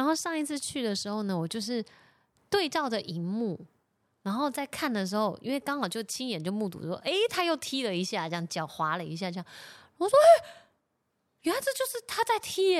后上一次去的时候呢，我就是对照着荧幕，然后在看的时候，因为刚好就亲眼就目睹说，哎，他又踢了一下，这样脚滑了一下，这样，我说，原来这就是他在踢